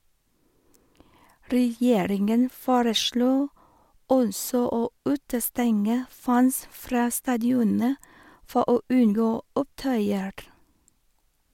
Regjeringen foreslår også å utestenge fans fra stadioner for å unngå opptøyer.